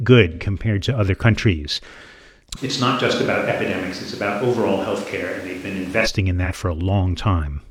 good compared to other countries. It's not just about epidemics, it's about overall health care, and they've been investing in that for a long time.